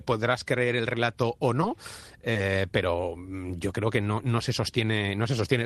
podrás creer el relato o no, eh, pero mm, yo creo que no, se sostiene, no se sostiene.